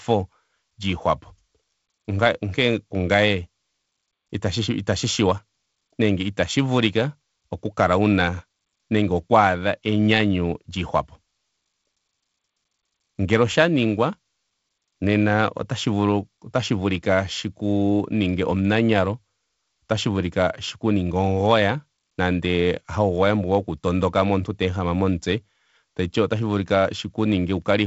lyiihwapo. Nga- onkene kungame itashi itashi shiwa nenge itashi vulika oku kala wuna nenge okwaadha enyanyu lyiihwapo. Ngele osha ningwa nena otashi vulika shiku ninge omunanyalo. otashi vulika shi ku ninge omugoya. nande haugoya mbu woku tondoka mo omuntu ta ehama momutse. tashiti otashi vulika shi ku ninge wu kale